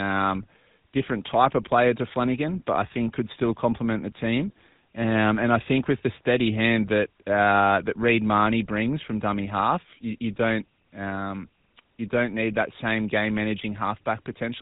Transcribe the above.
Um, different type of player to Flanagan, but I think could still complement the team. Um, and I think with the steady hand that uh, that Reed Mahoney brings from dummy half, you, you don't um, you don't need that same game managing halfback potentially